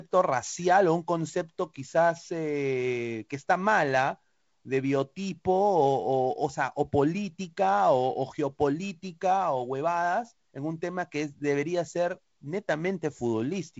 racial o un concepto quizás eh, que está mala de biotipo o, o, sea, o política o, geopolítica o huevadas en un tema que debería ser netamente futbolístico.